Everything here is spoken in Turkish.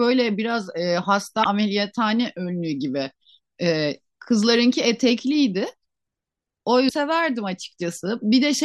böyle biraz e, hastane ameliyathane önlüğü gibi. E, kızlarınki etekliydi. O severdim açıkçası. Bir de